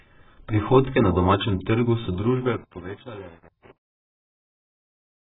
Prihodke na domačem trgu so družbe povečale za pet odstotkov, prihodke